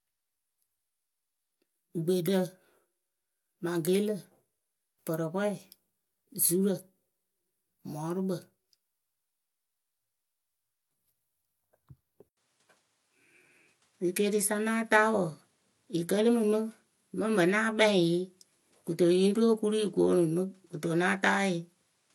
Gbeɖǝ maŋgelǝ pɔrʊpwɛ zʊrǝ mɔɔrʊkpǝ ekeerisa náa taa wǝǝ yɨ kǝlɨ mɨ mɨ mɨŋmɨ náa kpɛŋ yɨ. kɨto yɨŋ ru okuri yɨ koonu mɨ kɨto náa taa yɨ.